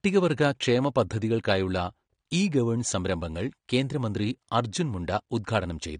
പട്ടികവർഗ ക്ഷേമ പദ്ധതികൾക്കായുള്ള ഇ ഗവേൺസ് സംരംഭങ്ങൾ കേന്ദ്ര മന്ത്രി അർജ്ജുൻ മുണ്ട ഉദ്ഘാടനം ചെയ്തു